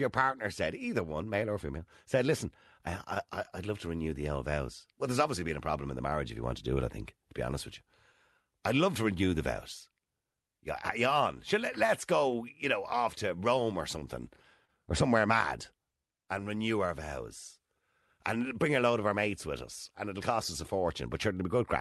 your partner said, either one, male or female, said, "Listen, I, I, I'd love to renew the old vows." Well, there's obviously been a problem in the marriage if you want to do it. I think, to be honest with you, I'd love to renew the vows. Yeah, uh, you let, let's go. You know, off to Rome or something, or somewhere mad, and renew our vows, and bring a load of our mates with us, and it'll cost us a fortune, but sure, it'll be good